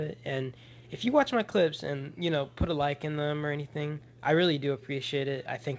it and if you watch my clips and you know put a like in them or anything i really do appreciate it i thank